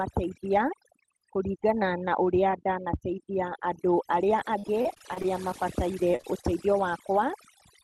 mũmateithia kũringana na ũrĩa ndanateithia andũ arĩa angĩ arĩa mabataire ũteithio wakwa